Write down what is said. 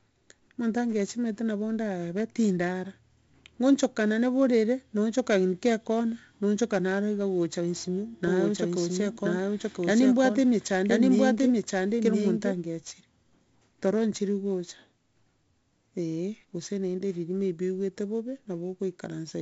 Omonto angechie omanyete nabo ndabe tindara, ng'ochokanane borere, naonchoka, ng'ika ekona, naonchoka naro iga gocha ensinyo, naonchoka gocha ekona, yaani nimbwate emechando emenge ekero omonto angechirie. Toro ndiri gocha eh, gose naende riria maybe oigwete bobe, nabo ogoikaransa